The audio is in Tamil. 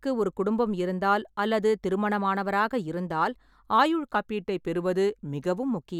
ஒரு குடும்பம் இருந்தால் அல்லது திருமணமானவராக இருந்தால் ஆயுள் காப்பீட்டைப் பெறுவது மிகவும் முக்கியம்.